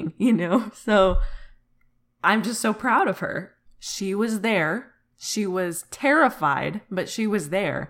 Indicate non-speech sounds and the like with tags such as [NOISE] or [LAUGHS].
[LAUGHS] you know? So I'm just so proud of her. She was there. She was terrified, but she was there.